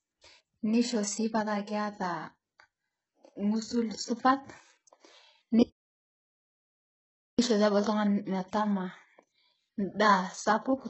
neisho sii petaa keata ng'usul supat neishoo sii abaki ltung'ani metamaa ndaa sapuk